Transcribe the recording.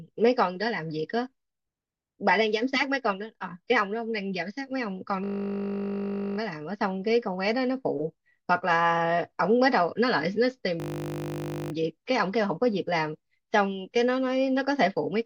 mấy con đó làm việc á bà đang giám sát mấy con đó à, cái ông đó ông đang giám sát mấy ông con đó làm ở xong cái con bé đó nó phụ hoặc là ổng bắt đầu nó lại nó tìm việc cái ổng kêu không có việc làm xong cái nó nói nó có thể phụ mấy